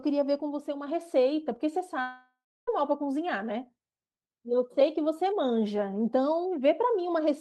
queria ver com você uma receita, porque você sabe, mal pra cozinhar, né? E eu sei que você manja. Então, vê pra mim uma receita